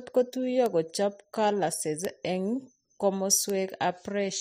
kotuiyo kochob calluses eng' komoswek ab pressure